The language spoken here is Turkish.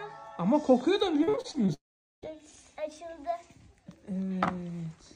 Ama kokuyor da biliyor musunuz? Açıldı. Evet.